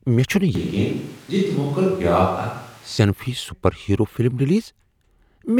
مےٚ چھُ نہٕ یقین زِ تمو کٔر بیاکھ اکھ صنفی سُپر ہیرو فلم ریلیز مے٘